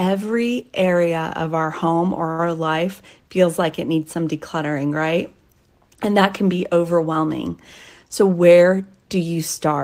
every area of our home or our life feels like it needs some decluttering, right? And that can be overwhelming. So, where do you start?